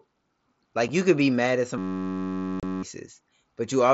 like, you could be mad at somebody racist, but you